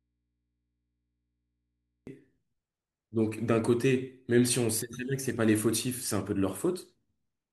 éviter. Donc, d'un côté, même si on sait très bien que c'est pas les fautifs, c'est un peu de leur faute.